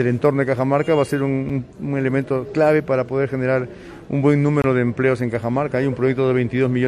del entorno de Cajamarca va a ser un elemento clave para poder generar un buen número de empleos en Cajamarca. Hay un proyecto de 22 millones